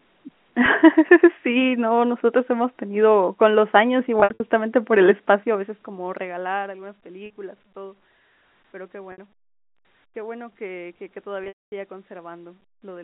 Sí, no, nosotros hemos tenido con los años igual justamente por el espacio, a veces como regalar algunas películas y todo, pero qué bueno. Qué bueno que, que, que todavía se siga conservando lo de